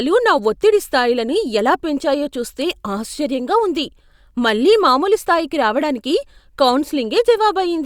నా ఒత్తిడి స్థాయిలని ఎలా పెంచాయో చూస్తే ఆశ్చర్యంగా ఉంది. మళ్ళీ మామూలు స్థాయికి రావడానికి కౌన్సెలింగే జవాబయ్యింది.